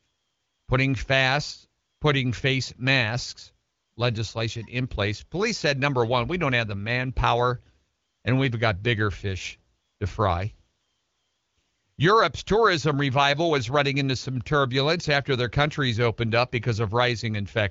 putting fast, putting face masks legislation in place. Police said number one, we don't have the manpower and we've got bigger fish to fry. Europe's tourism revival was running into some turbulence after their countries opened up because of rising infections.